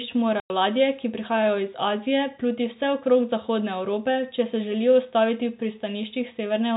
morajo ladje, ki prihajajo iz Azije, pluti vse okrog Zahodne Evrope, če se želijo ustaviti v pristaniščih severne